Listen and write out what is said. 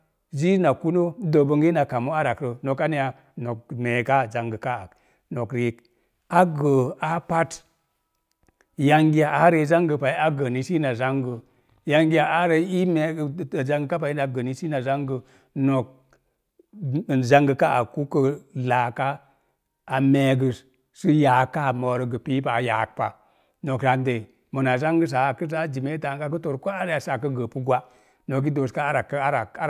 Ziiz na kuno, i dook bonge ina kamu arakrə, nok aneya, nok meeka zangəkaa ak. Nok riik, a gəə aa pat, yangi ya aara i zangə pa ai, a gəni sii na zangə, yangi ya aarə i ii mee zangə pai a gəni sii na zangə, nok zangəkaa ak ukə laaka a meegəs sə yaakaa moorək gə piipa a yaak pa, nok monaa zangəsaa akə zaa jimeta an akə tor koo araya saa kə gəəpu gwa, nok i dooska arak rə arak